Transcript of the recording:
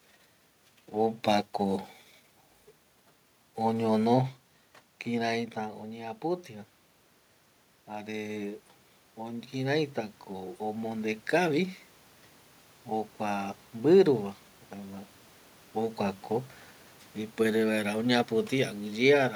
opako oñono kiraita oñeapitiva jare kiraitako omende kavi jokua mbiruva jokuako ipuere vaera oñeapiti aguiyeara